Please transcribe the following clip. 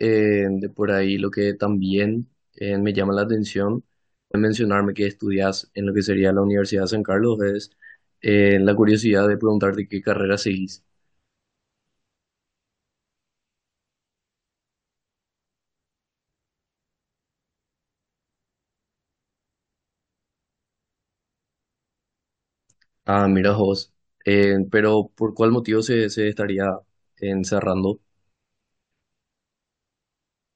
eh, de por ahí lo que también eh, me llama la atención, o mencionarme que estudias en lo que sería la Universidad de San Carlos, es eh, la curiosidad de preguntarte qué carrera seguís. Ah, mira vos. Eh, pero ¿por cuál motivo se, se estaría encerrando?